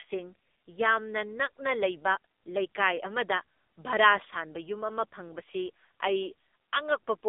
ꯄꯥꯔꯛꯁꯤꯡ ꯌꯥꯝꯅ ꯅꯛꯅ ꯂꯩꯕ ꯂꯩꯀꯥꯏ ꯑꯃꯗ ꯚꯥꯔꯥ ꯁꯥꯟꯕ ꯌꯨꯝ ꯑꯃ ꯐꯪꯕꯁꯤ ꯑꯩ ꯑꯉꯛꯄ